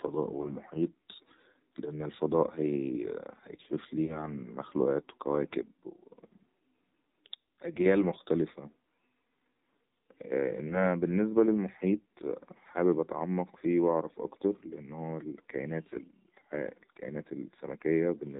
الفضاء والمحيط لان الفضاء هي كشف لي عن مخلوقات وكواكب واجيال مختلفة انه بالنسبة للمحيط حابب اتعمق فيه واعرف اكتر لانها الكائ-الكائنات السمكية بالنسبة